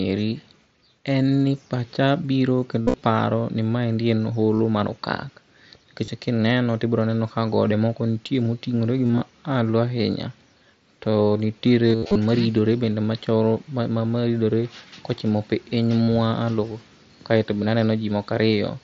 eri, en ni pacha biro kendo paro ni maendi en hono mar okak. Nikech kineno to ibiro neno ka gode moko nitie moting'ore gi malo ahinya. To nitiere kuonde maridore bende machoro maridore kochimo piny mwalo. Kaeto bende aneno ji moko ariyo